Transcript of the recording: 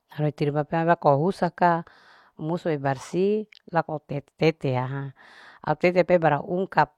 roi tidu baka lako usa ka musue barsih lakou teteya autete pei bara ugkap